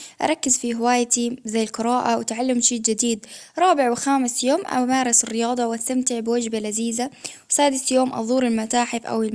أركز في هوايتي، زي القراءة، وتعلم شيء جديد، رابع وخامس يوم أمارس الرياضة، وأستمتع بوجبة لذيذة، سادس يوم أزور المتاحف أو